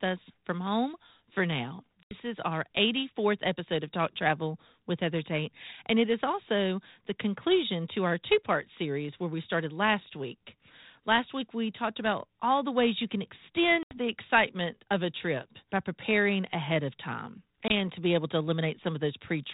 us from home for now. is our 84th episode of Talk Travel with Heather Tate, and it is also the conclusion to our two part series where we started last week. Last week, we talked about all the ways you can extend the excitement of a trip by preparing ahead of time and to be able to eliminate some of those pre